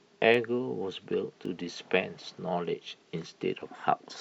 edgar was built to dispense knowledge instead of hugs